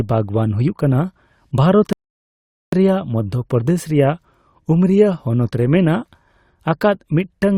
ᱵᱟᱜᱣᱟᱱ ᱦᱩᱭᱩᱜ ᱠᱟᱱᱟ ᱵᱷᱟᱨᱚᱛ ᱨᱮᱭᱟᱜ ᱢᱚᱫᱽᱫᱷᱚᱯᱨᱚᱫᱮᱥ ᱨᱮᱭᱟᱜ ᱩᱢᱚᱨᱤᱭᱟ ᱦᱚᱱᱚᱛ ᱨᱮ ᱢᱮᱱᱟᱜ ᱟᱠᱟᱫ ᱢᱤᱫᱴᱟᱝ